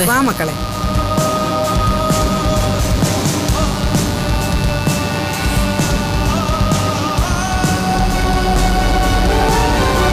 വാ മക്കളെ